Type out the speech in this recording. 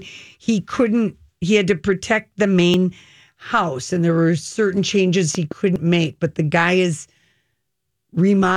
he couldn't, he had to protect the main house and there were certain changes he couldn't make. But the guy is